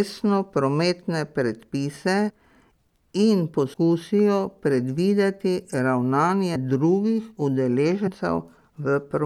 cestno prometne predpise in poskusijo predvideti ravnanje drugih udeležencev v